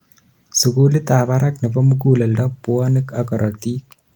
sugulit ab barak nebo muguleldo, pwonik ak korotik